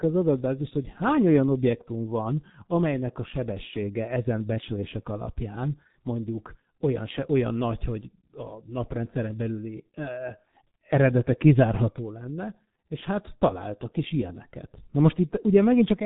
az adatbázist, hogy hány olyan objektum van, amelynek a sebessége ezen becslések alapján mondjuk olyan, se, olyan nagy, hogy a naprendszeren belüli e, eredete kizárható lenne, és hát találtak is ilyeneket. Na most itt ugye megint csak